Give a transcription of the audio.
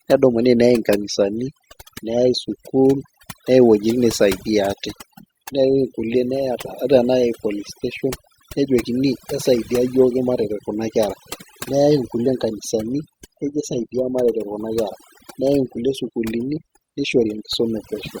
nedumuni neyai nkanisani nayau sukul neetae wejitin neisaidia ate ata tenaa police station nejokini esaidia yiok mataret kuna kera ,nayau nkulie nkanisani nayai nejia esaidia mataret kuna kera ,nayae nkulie sukuulini nishori enkisuma epesho